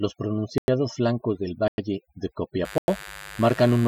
los pronunciados flancos del valle de Copiapó marcan un obstáculo